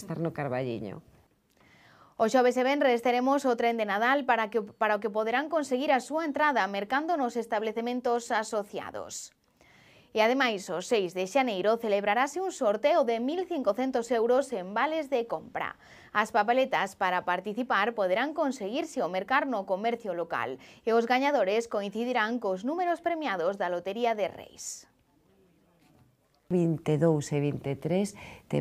estar no Carballiño. O xoves e venres teremos o tren de Nadal para, que, para o que poderán conseguir a súa entrada mercando nos establecementos asociados. E ademais, o 6 de xaneiro celebrarase un sorteo de 1.500 euros en vales de compra. As papeletas para participar poderán conseguirse o mercar no comercio local e os gañadores coincidirán cos números premiados da Lotería de Reis. 22 e 23